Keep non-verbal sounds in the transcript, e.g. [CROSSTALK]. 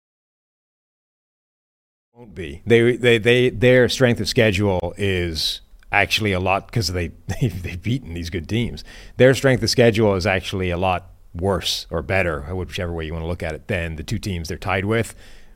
could, the but to be up at two or be. They down. probably won't be. They they they their strength of schedule is actually a lot because they [LAUGHS] they've beaten these good teams. Their strength of schedule is actually a lot worse or better, whichever way you want to look at it, than the two teams they're tied with.